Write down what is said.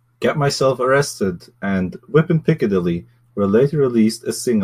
"Get Myself Arrested" and "Whippin' Piccadilly" were later released as